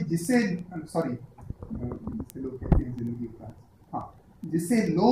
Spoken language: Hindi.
जिससे सॉरी जिससे लोग कहते हैं जिंदगी का हाँ जिसे लोग